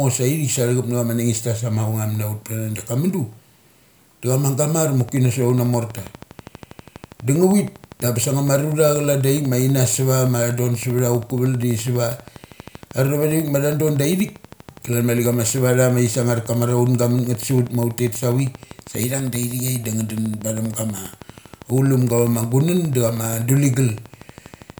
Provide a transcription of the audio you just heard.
sa ithiksa ama nangista sa umo mavangum btha ut pthana daka mudu, da chama gamar ma choki na sot auna morta. Da ngavit angabes anga ma rura chalan dai thik ma ina suva ma tha don savtha ukaval da thi suva. Arura avathi vik maths don da ithik klan mali chama suva tha ma thi sangar kama araunga mangeth su ut ma ut tet sa vi saithing daithi chai, da nga don batham gama achu lumga ava ma gun an da ava ma duligal.